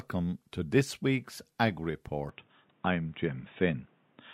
welcome to this week's Ag Report. I'm Jim Finn.